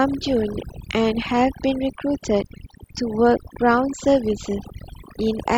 June and have been recruited to work ground service in